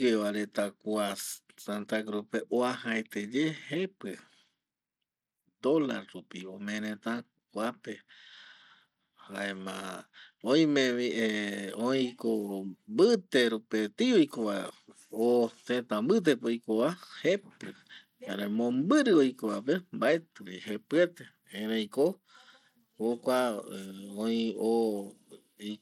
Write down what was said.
eta kua SantaCruz pegua uajaete ye jepi dólar rupi ome reta kuape jaema oime vi oiko vite rupi etei oiko va jepi jaema ombiri oiko va mmbaeti jepi eri ko jokua oi o